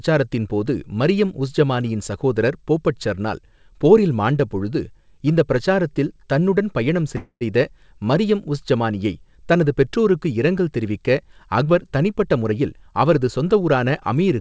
பிரச்சாரத்தின் போது மரியம் உஸ் ஜமானியின் சகோதரர் போபட் சர்னால் போரில் மாண்டபொழுது, இந்த பிரச்சாரத்தில் தன்னுடன் பயணம் செய்த மரியம் உஸ் ஜமானியை தனது பெற்றோருக்கு இரங்கல் தெரிவிக்க அக்பர் தனிப்பட்ட முறையில் அவரது சொந்த ஊரான அமீருக்கு